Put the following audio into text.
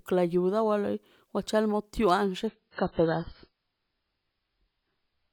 klayuda wa lei mochi al tioan xe ka pedas